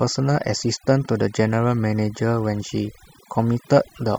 personal assistant to the general manager when she committed the